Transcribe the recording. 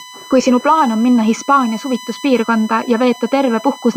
Kui sinu plaan on minna Hispaania suvituspiirkonda ja veeta terve puhkus